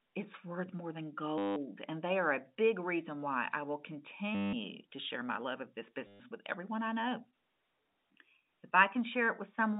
it's worth more than gold. And they are a big reason why I will continue to share my love of this business with everyone I know. If I can share it with